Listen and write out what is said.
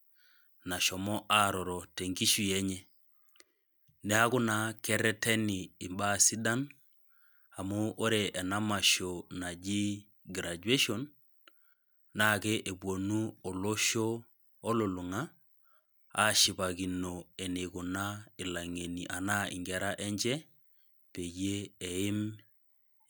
nashomo aaroro te enkishui enye. Neaku naa kereteni imbaa sidan, amu ore ena masho naji graduation naake, epuonu olosho olulung'a ashipakino eneiko ilaing'eni ana inkera enche peyie eim